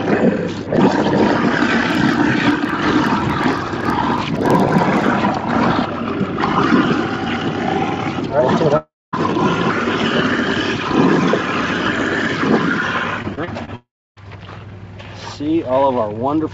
Right? See all of our wonderful